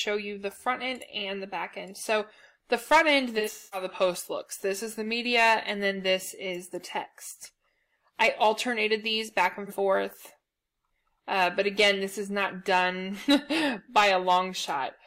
show you the front end and the back end. So the front end, this is how the post looks. This is the media, and then this is the text. I alternated these back and forth, uh, but again, this is not done by a long shot.